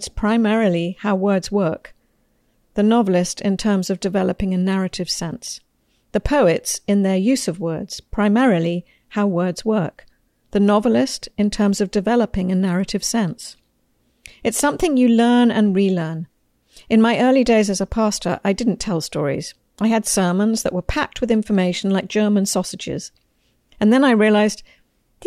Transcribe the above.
primarily how words work, the novelist in terms of developing a narrative sense, the poets in their use of words, primarily how words work, the novelist in terms of developing a narrative sense. It's something you learn and relearn. In my early days as a pastor, I didn't tell stories. I had sermons that were packed with information like German sausages. And then I realized